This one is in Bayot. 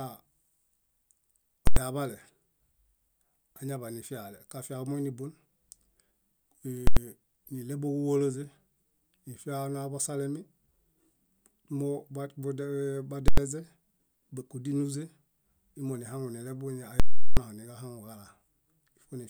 oyaḃale, añaḃanifiale. Kafia móinibon? Ée- níɭeboġuḃolaźe, nifiaanoaḃosalemi, mó badialee badialeźe, kúdinuźe ímo nihuŋunileḃuini onaho niġahaŋuġala. Ífo nifia